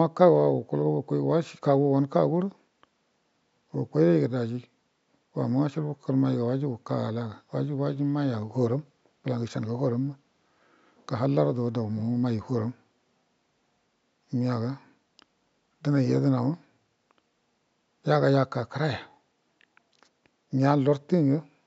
makka ga wau ukul ga wakoi washi kaga ga wan kagurə wakai rai ga doyi wawa washi ibu karəmanga wajugu kala ga washilbu wa ji mai ga a huaram bəlangə ishanuga huaram ga hallado do daungə mai huaram miyaga kəne yedənama yake nya'a loktu ngə